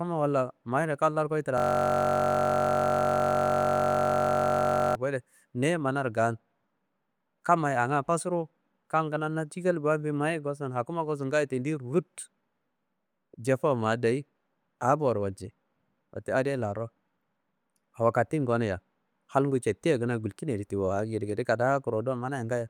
hakumaro wala Mayina kan laro koyi tra goyo niye manaro ngan kammaye anga fasuruwu. Kan kuma na cikal bambe Mayi ngosu n hakuma ngosu n ngayi tendiyi rutte jofowu ma deyi a boro walci. Wette ade laro awo katin ngoniyia halngu cattia halngu gulkinyedi tiwo awo gedeged kada kuro do manayi ngayi